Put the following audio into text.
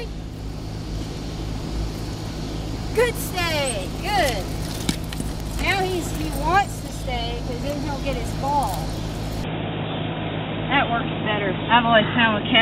Good stay. Good. Now he's he wants to stay because then he'll get his ball. That works better. I've always found with